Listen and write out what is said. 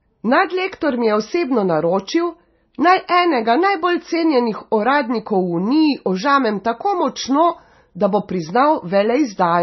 Nadlektor mi je osebno naročil, naj enega najbolj cenjenih uradnikov v Uniji ožamem tako močno, da bo priznal veleizdajo.